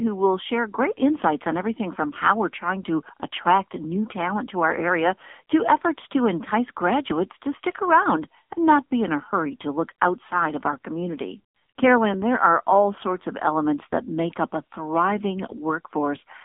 who will share great insights on everything from how we're trying to attract new talent to our area to efforts to entice graduates to stick around and not be in a hurry to look outside of our community. Carolyn, there are all sorts of elements that make up a thriving workforce,